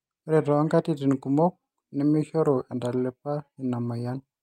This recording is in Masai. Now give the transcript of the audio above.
ore too nkatitin kumok nemeeshoru entalipa ina moyian